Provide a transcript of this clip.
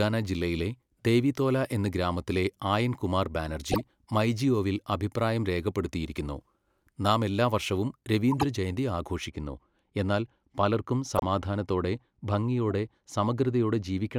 ജില്ലയിലെ ദേവിതോല എന്ന ഗ്രാമത്തിലെ ആയൻ കുമാർ ബാനർജി മൈജിഒവിൽ അഭിപ്രായം രേഖപ്പെടുത്തിയിരിക്കുന്നു. നാം എല്ലാ വർഷവും രവീന്ദ്രജയന്തി ആഘോഷിക്കുന്നു, എന്നാൽ പലർക്കും സമാധാനത്തോടെ, ഭംഗിയോടെ, സമഗ്രതയോടെ